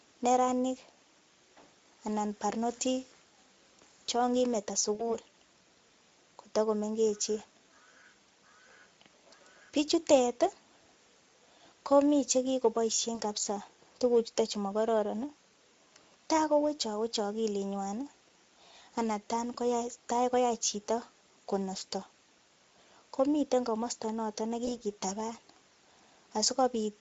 neranik anan barnotik chon kimeto sugul kotagomengechen. Biichutet komi che kigoboisien kabisa tuguchuto chu mokororon ta kowech ogilinywan, anan tagoyai chito konosto. Komiten komosto noton nekigitaban asikobit